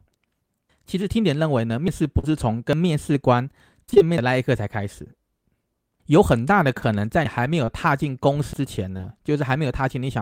其实听点认为呢，面试不是从跟面试官见面的那一刻才开始，有很大的可能在还没有踏进公司之前呢，就是还没有踏进你想